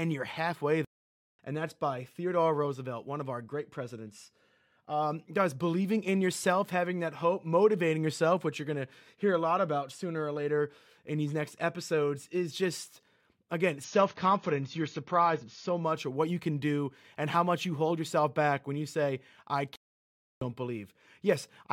and you're halfway And that's by Theodore Roosevelt, one of our great presidents. Um, guys, believing in yourself, having that hope, motivating yourself, which you're going to hear a lot about sooner or later in these next episodes, is just again, self confidence, you're surprised at so much of what you can do and how much you hold yourself back when you say, I don't believe. Yes,